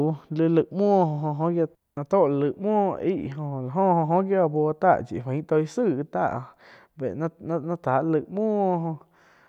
li laig muoh jo la oh buoh tah chi toig tzai táh na-na táh li laig muoh jo